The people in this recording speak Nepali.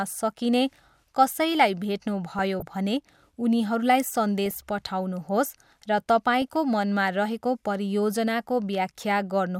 सकिने कसैलाई भेट्नुभयो भने उनीहरूलाई सन्देश पठाउनुहोस् र तपाईँको मनमा रहेको परियोजनाको व्याख्या